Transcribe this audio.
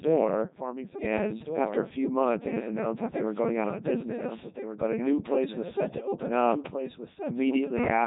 a farming supply store. And after a few months, it was announced that they were going out of business, but a new place was set to open up